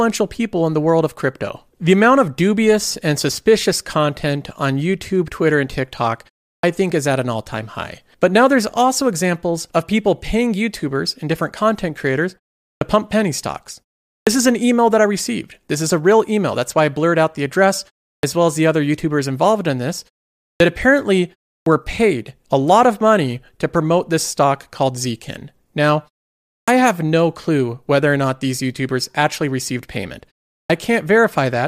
people in the world of crypto. The amount of dubious and suspicious content on YouTube, Twitter, and TikTok, I think, is at an all time high. But now there's also examples of people paying YouTubers and different content creators to pump penny stocks. This is an email that I received. This is a real email. That's why I blurred out the address as well as the other YouTubers involved in this that apparently were paid a lot of money to promote this stock called Zkin. Now, I have no clue whether or not these YouTubers actually received payment. I can't verify that,